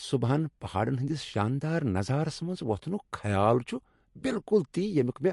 صبحن پہاڑن ہنٛدس شاندار نظارس منٛز وۄتھنُک خیال چھ بالکل تی ییمیُک مےٚ